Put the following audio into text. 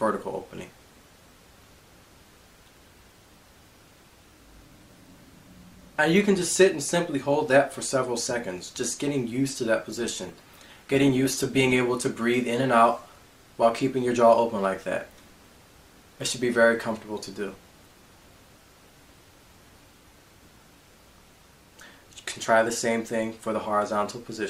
vertical opening. And you can just sit and simply hold that for several seconds, just getting used to that position, getting used to being able to breathe in and out while keeping your jaw open like that. It should be very comfortable to do. You can try the same thing for the horizontal position